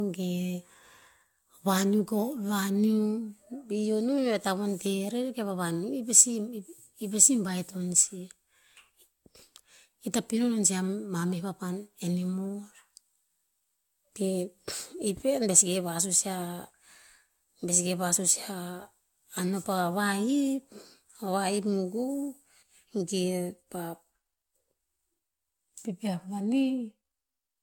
ege, vaniu ko, vaniu. Bi yio non veh a tavon rer ke pa vaniu i pasi, i pasi baiton sih. I hikta pino anon sih ama meh papan enamor. Pe, i pet be seke vasus yia, be seke vasus yia a no pa vahip. A vahip gu ge pa pepeah mani,